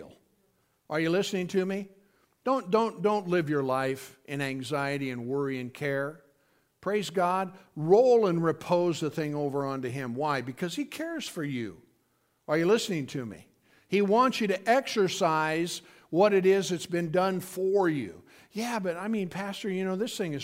Are you listening to me? Don't, don't, don't live your life in anxiety and worry and care. Praise God. Roll and repose the thing over onto Him. Why? Because He cares for you. Are you listening to me? He wants you to exercise what it is that's been done for you. Yeah, but I mean, Pastor, you know, this thing is